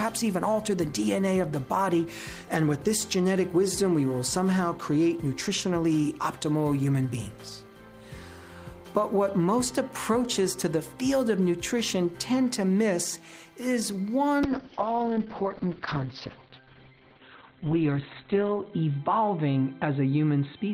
perhaps even alter the DNA of the body. And with this genetic wisdom, we will somehow create nutritionally optimal human beings. But what most approaches to the field of nutrition tend to miss is one all important concept. We are still evolving as a human